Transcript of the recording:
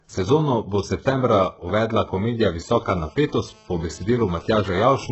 Sezono bo septembra uvedla komedija Visoka napetost po besedilu Matjaža Javšnika